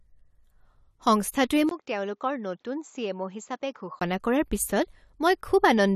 সংস্থাটোৱে মোক তেওঁলোকৰ নতুন চি.এম.অ. হিচাপে ঘোষণা কৰাৰ পিছত মই খুব আনন্দ